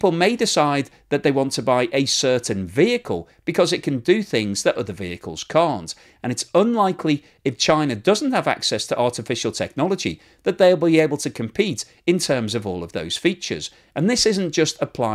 may decide that they want to buy a certain vehicle because it can do things that other vehicles can't. And it's unlikely if China doesn't have access to artificial technology that they'll be able to compete in terms of all of those features. And this isn't just applied